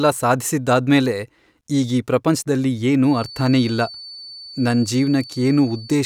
ಸಾಧ್ಸಿದ್ದಾದ್ಮೇಲೆ ಈಗ್ ಈ ಪ್ರಪಂಚ್ದಲ್ಲಿ ಏನೂ ಅರ್ಥನೇ ಇಲ್ಲ, ನನ್ ಜೀವ್ನಕ್ ಏನೂ